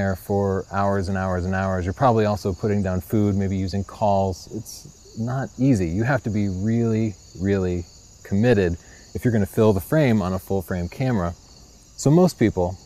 there for hours and hours and hours. You're probably also putting down food, maybe using calls. It's not easy. You have to be really, really committed if you're going to fill the frame on a full frame camera. So most people